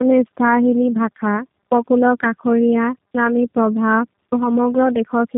कोने स्तहिलि भख, पोकुलो कखोरिअ, लमि प्रभव्, सु होमोग्रो देखो